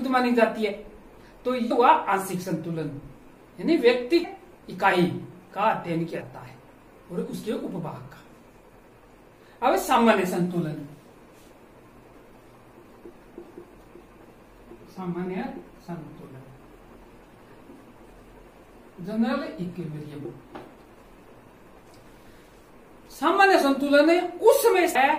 मानी जाती है तो ये तो हुआ आंशिक संतुलन यानी व्यक्ति इकाई का अध्ययन किया जाता है और उसके उपभाग का अब सामान्य संतुलन सामान्य संतुलन जनरल इक्विलिब्रियम सामान्य संतुलन उस समय है